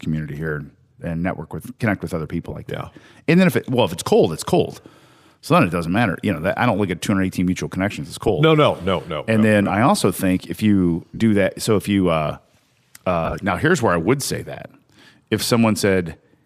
community here and network with connect with other people like that. Yeah. And then if it well if it's cold, it's cold. So then it doesn't matter. You know, that, I don't look at 218 mutual connections It's cold. No, no, no, no. And no, then no. I also think if you do that, so if you, uh, uh, now here's where I would say that. If someone said,